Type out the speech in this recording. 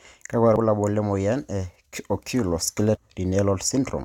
kakwa ibulaul le moyian e Oculo skeletal renal syndrome?